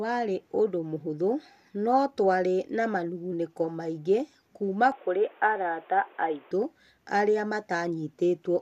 warĩ ũndũ mũhũthũ, no-tũarĩ na manugunĩko maingĩ kuuma kũrĩ arata aitũ arĩa matanyitirwo